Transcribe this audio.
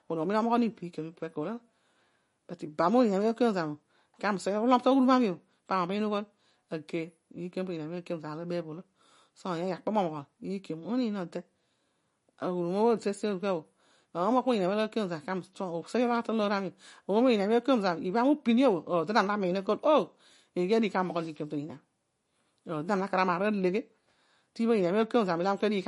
momin omoghon ibiikiom ekana õolõ na. but ibam ibha oniin ani aakiom zami õbhõ kaami useghe ulogh taghudum õ tami õbhõ. pami umiin ughol ageiy. iikiom bhõ oniin ami aakiom zami õbhõ bounaar labeebh õolõr so oiy õoy akpe momoghon iikiom oniin node. awumy ibha bhõ iditesno bho. ibha oniin ani aakiom zami kaam useghe ulogh taloor ami õ. ibho di aakiom zani kaami upinõõ. aadon ami na miin na kol oh! Eeghe adighi kaami umoghonio miikion to oniin ami. Aadon ani na kar amaar aleghe. tibhõi oniin ami aakiom zami